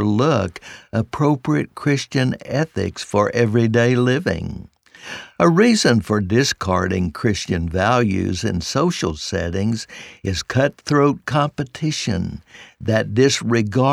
overlook appropriate Christian ethics for everyday living. A reason for discarding Christian values in social settings is cutthroat competition that disregards